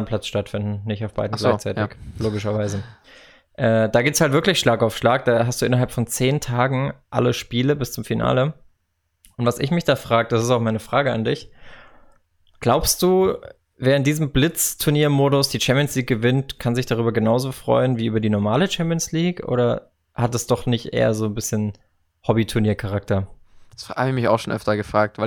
Platz stattfinden, nicht auf beiden so, gleichzeitig, ja. logischerweise. Äh, da es halt wirklich Schlag auf Schlag. Da hast du innerhalb von zehn Tagen alle Spiele bis zum Finale. Und was ich mich da frage, das ist auch meine Frage an dich. Glaubst du, wer in diesem Blitz-Turniermodus die Champions League gewinnt, kann sich darüber genauso freuen wie über die normale Champions League? Oder hat es doch nicht eher so ein bisschen Hobby-Turnier-Charakter? Das habe ich mich auch schon öfter gefragt, weil